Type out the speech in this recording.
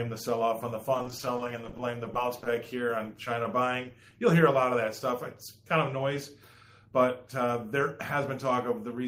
the sell-off on the funds selling and the blame the bounce back here on China buying. You'll hear a lot of that stuff. It's kind of noise. But uh, there has been talk of the reason